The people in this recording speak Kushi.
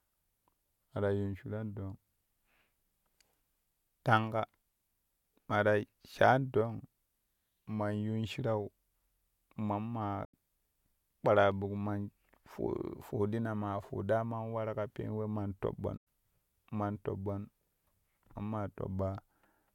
ma ta yuun shuran doong tanga ma ta shaan doong man yuun shirau mammaa kpaaraa ɓuk man fu fuɗina maa fudaa man waru ka peen we man toɓɓon man toɓɓon mammaa toɓɓaa